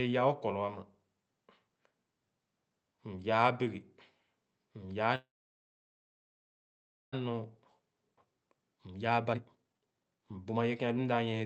yaa Okõro ãmã, myaa àbẽge, myãã nɔɔn, myãã barị, mbüma ye kẽ ãlu mda nyie